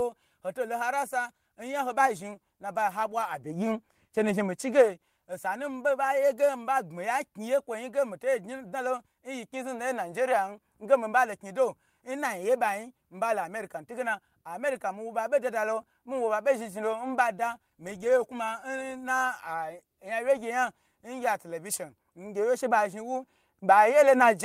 bo hoto lo ha rasa nyon haba zhni nnaba ba bwa abye gyi che nu zhni mi chi ge osa na mi bo ba ge ge mi ba gbmi ya kni ye kwo yi ge mito dna lon yi kni zni ta yen nigeria nge miba lo kno do nna gi ye bma yi mi ba lo america america mi wo ba bo da lo mi waba ba zhi zhi lo nba da, mi gye kuma nn ayi awye gye yan ngye atelevision she ba zhni wu ba ye lo na